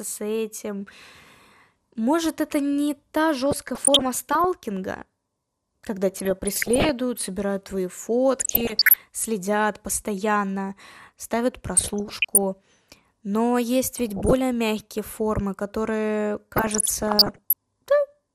с этим. Может, это не та жесткая форма сталкинга, когда тебя преследуют, собирают твои фотки, следят постоянно, ставят прослушку. Но есть ведь более мягкие формы, которые, кажется, да,